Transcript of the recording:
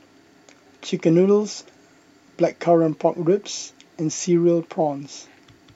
Chicken Noodles Blackcurrant Pork Ribs and Cereal Prawns